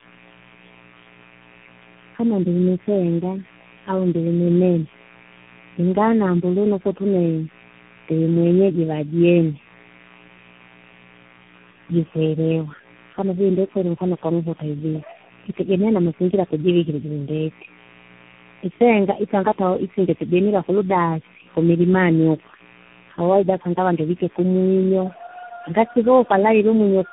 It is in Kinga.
kama ndiri nisenga, au ndiri nimene, ingana mburunu ukuti une, ndirimwenyeji vajeje, jikwerewa, kama vile ndiutsila umfano kwang'uku utaivia, jitegemeana masingira kujivikira ijirindeti. Isenga ipangatao isingi sidimira kuludasi, kumilimamani ukwa, kawaida panga wange vike kumwinyo, nangasihuka laila umwinyo